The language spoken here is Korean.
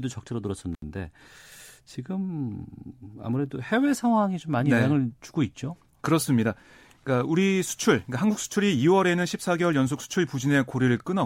적자로 늘었었는데 지금 아무래도 해외 상황이 좀 많이 네. 영향을 주고 있죠. 그렇습니다. 그러니까 우리 수출, 그러니까 한국 수출이 2월에는 14개월 연속 수출 부진의 고리를